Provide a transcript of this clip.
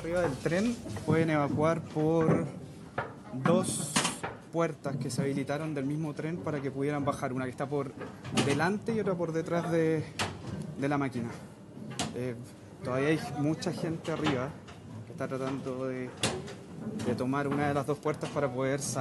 arriba del tren. Pueden evacuar por dos puertas que se habilitaron del mismo tren para que pudieran bajar. Una que está por delante y otra por detrás de, de la máquina. Eh, todavía hay mucha gente arriba que está tratando de de tomar una de las dos puertas para poder